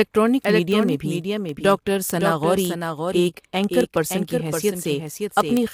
electronic media میں بھی doctor Sana Ghauri ایک اینکر پرسن کی حیثیت سے اپنی